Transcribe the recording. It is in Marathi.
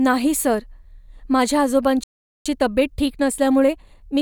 नाही सर, माझ्या आजोबांची तब्येत ठीक नसल्यामुळे मी